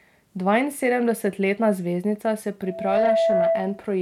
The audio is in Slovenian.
Dvainsedemdesetletna zvezdnica se pripravlja še na en